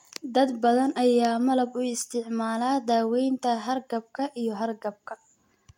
Dad badan ayaa malab u isticmaala daawaynta hargabka iyo hargabka.